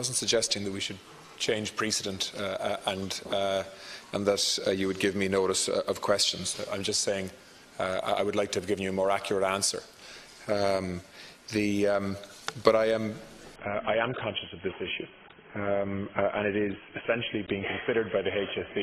wasn't suggesting that we should change precedent uh, uh and, uh, and, that uh, you would give me notice uh, of questions. I'm just saying uh, I would like to have given you a more accurate answer. Um, the, um, but I am, I am conscious of this issue, um, and it is essentially being considered by the HSE